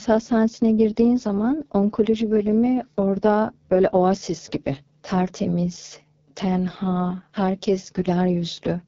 hastanesine girdiğin zaman onkoloji bölümü orada böyle oasis gibi tertemiz, tenha, herkes güler yüzlü.